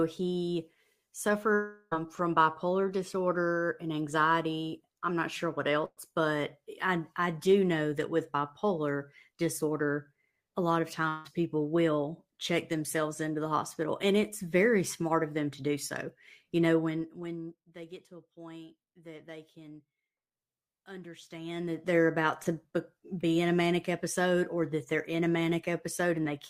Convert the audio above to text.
he suffered um, from bipolar disorder and anxiety. I'm not sure what else, but I, I do know that with bipolar disorder, a lot of times people will check themselves into the hospital and it's very smart of them to do so you know when when they get to a point that they can understand that they're about to be in a manic episode or that they're in a manic episode and they